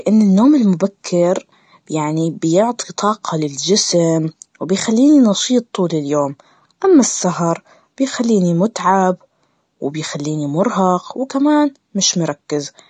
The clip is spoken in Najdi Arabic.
لأن النوم المبكر يعني بيعطي طقة للجسم, وبيخليني نشيط طول اليوم, أما السهر بيخلليني متعب, وبيخليني مرهق, وكمان مش مركز,